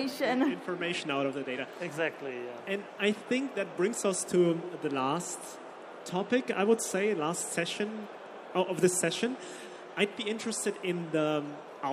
Information out of the data. Exactly, yeah. And I think that brings us to the last topic, I would say, last session oh, of this session. I'd be interested in the